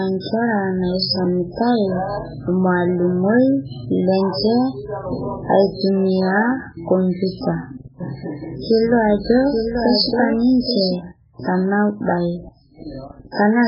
nkera naisomitai lmaalimoi lenche aitumia computer keilio ajo keshipa ninshe tana bai tanaa